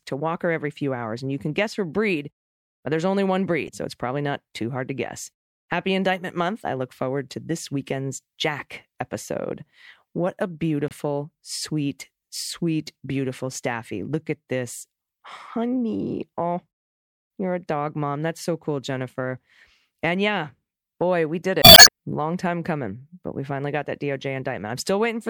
to walk her every few hours, and you can guess her breed, but there's only one breed, so it's probably not too hard to guess. Happy Indictment Month. I look forward to this weekend's Jack episode. What a beautiful, sweet, sweet, beautiful Staffy. Look at this. Honey. Oh, you're a dog mom. That's so cool, Jennifer. And yeah, Boy, we did Long time coming, but we finally got that DOJ indictment. I'm still waiting for